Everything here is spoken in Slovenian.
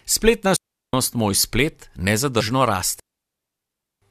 Spletna skupnost Moj splet nezadržno raste.